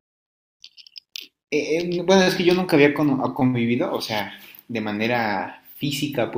eh, eh, bueno, es que yo nunca había con- ah, convivido, o sea, de manera física,